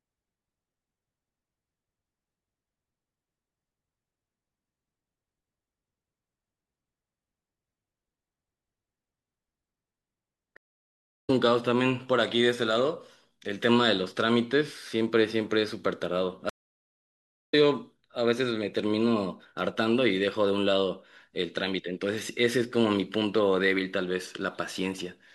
un caos también por aquí de ese lado. El tema de los trámites siempre, siempre es súper tardado. yo a veces me termino hartando y dejo de un lado el trámite. Entonces, ese es como mi punto débil, tal vez, la paciencia.